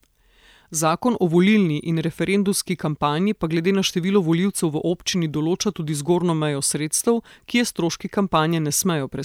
Zakon o volilni in referendumski kampanji pa glede na število volivcev v občini določa tudi zgornjo mejo sredstev, ki je stroški kampanje ne smejo